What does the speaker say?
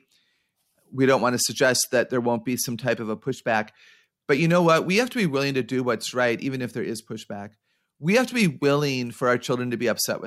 We don't want to suggest that there won't be some type of a pushback. But you know what? We have to be willing to do what's right, even if there is pushback we have to be willing for our children to be upset